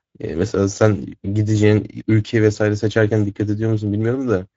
e, mesela sen gideceğin ülke vesaire seçerken dikkat ediyor musun bilmiyorum da